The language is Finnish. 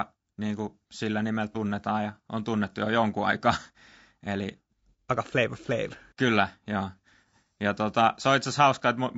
niin kuin sillä nimellä tunnetaan ja on tunnettu jo jonkun aikaa. eli... Aika Flavor Flav. Kyllä, joo. Ja tota, se on itse asiassa hauskaa, että mu-